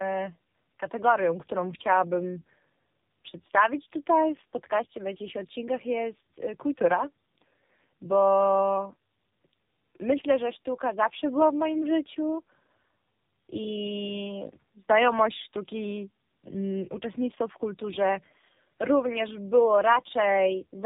kategorią, którą chciałabym przedstawić tutaj w podcaście, w jakichś odcinkach jest y, kultura, bo myślę, że sztuka zawsze była w moim życiu i znajomość sztuki, mm, uczestnictwo w kulturze również było raczej